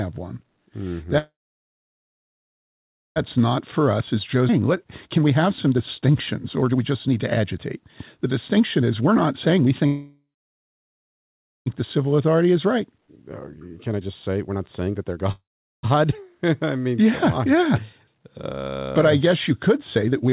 have one. Mm-hmm. That's not for us, as Joseph saying. Let, can we have some distinctions, or do we just need to agitate? The distinction is we're not saying we think the civil authority is right. Uh, can I just say we're not saying that they're God? I mean, yeah, yeah but I guess you could say that we